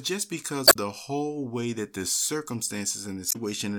just because the whole way that the circumstances and the situation